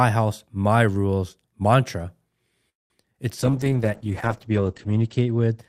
house, my rules mantra, it's something that you have to be able to communicate with